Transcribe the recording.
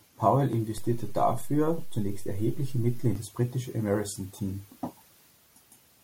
Powell investierte dafür zunächst erhebliche Mittel in das britische Emeryson-Team.